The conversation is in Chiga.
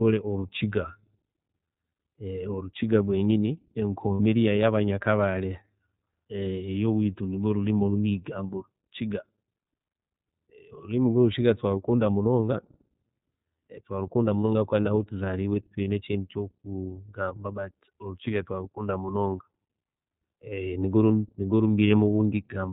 orukiga, orukiga rwenyini enkoombe eriiya orwabanya kabare, eyoweitu nirwe rurimi orundikugamba orukiga. Orurimi rworukiga turarukunda munonga, turarukunda munonga ahabwokuba nahu tuzaariirwe titwiine kindi ekyokugamba but orukiga turarukunda munonga nirwe rurimi orwiine igamba